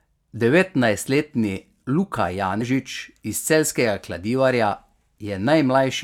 Devetnajstletni Luka Janežič iz celjskega Kladivarja je najmlajši